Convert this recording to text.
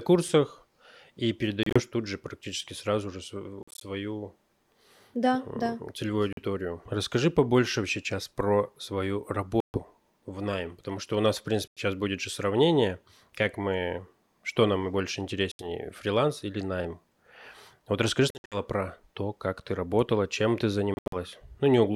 курсах и передаешь тут же практически сразу же в свою да, да. целевую аудиторию. Расскажи побольше вообще сейчас про свою работу в найм, потому что у нас, в принципе, сейчас будет же сравнение, как мы, что нам больше интереснее, фриланс или найм. Вот расскажи сначала про то, как ты работала, чем ты занималась. Ну, не